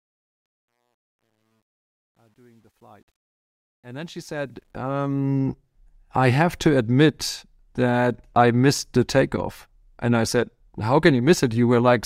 at takeoff and uh, during the flight?" And then she said, um, "I have to admit that I missed the takeoff." And I said, How can you miss it? You were like